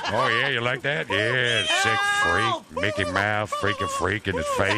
Oh yeah, you like that? Yeah, sick freak, Mickey Mouse, freaking freak in his face,